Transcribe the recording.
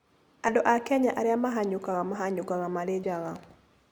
Andũ a Kenya arĩa mahanyũkaga mahanyũkaga marĩ njaga.